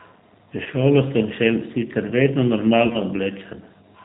V šolo sem šel sicer vedno normalno oblečen.